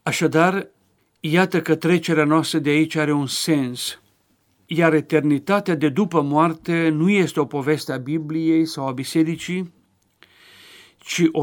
Așadar, iată că trecerea noastră de aici are un sens, iar eternitatea de după moarte nu este o poveste a Bibliei sau a Bisericii, ci o